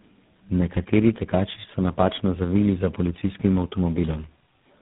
Nekateri tekači so napačno zavili za policijskim avtomobilom.